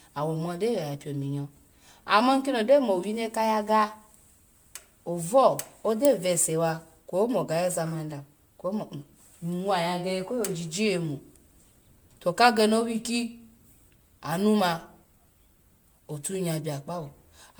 awo ma do ya oya pyo minyo aman nkino odo wine ka ayaga ovo odo vese wa kweyi omo ga yoza man dam kwo mo nwa ya ge ko yo ojije nbo, to ka gani owikyi anu ma otun ya bya kpa awo,